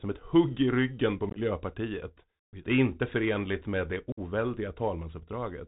som ett hugg i ryggen på Miljöpartiet. Det är inte förenligt med det oväldiga talmansuppdraget.